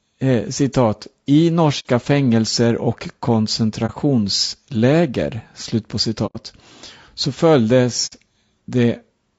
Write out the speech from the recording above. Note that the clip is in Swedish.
eh, citat i norska fängelser och koncentrationsläger. Slut på citat. Så följdes det